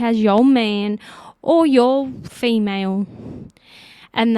has your man or your female. And